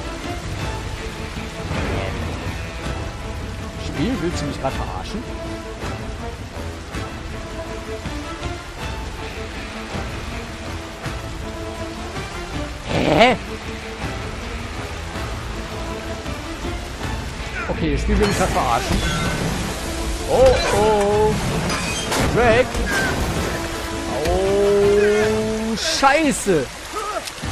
Spiel, willst du mich gerade verarschen? Hä? Okay, das Spiel will mich gerade verarschen. Oh, oh. Drake. Oh, scheiße.